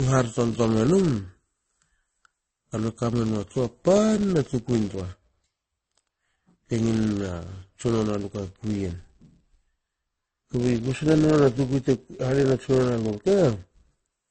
hartontoa menum alue kamenma toa panna tukuin toa te ngil na tsunono luka kui yen kbi gusna noni atukui te halina tsunono alurke.